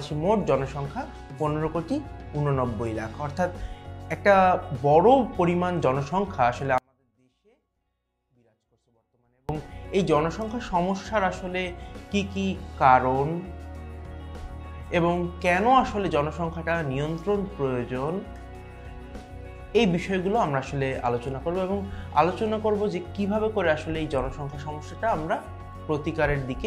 মোট জনসংখ্যা পনেরো কোটি উননব্বই লাখ অর্থাৎ একটা বড় পরিমাণ জনসংখ্যা আসলে এবং এই জনসংখ্যা সমস্যার আসলে কি কি কারণ এবং কেন আসলে জনসংখ্যাটা নিয়ন্ত্রণ প্রয়োজন এই বিষয়গুলো আমরা আসলে আলোচনা করব এবং আলোচনা করব যে কিভাবে করে আসলে এই জনসংখ্যা সমস্যাটা আমরা প্রতিকারের দিকে